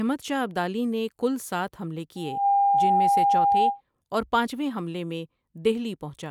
احمد شاہ ابدالی نے کُل سات حملے کیے جن میں سے چوتھے اور پانچویں حملے میں دہلی پہنچا۔